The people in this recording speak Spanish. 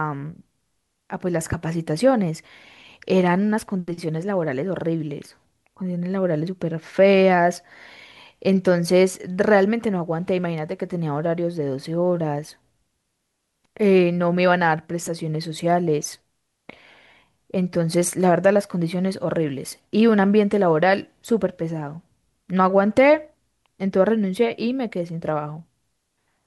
a pues las capacitaciones, eran unas condiciones laborales horribles, condiciones laborales súper feas entonces, realmente no aguanté. Imagínate que tenía horarios de 12 horas. eh, no me iban a dar prestaciones sociales. Entonces, la verdad, las condiciones horribles. Y un ambiente laboral súper pesado. No aguanté. Entonces renuncié y me quedé sin trabajo.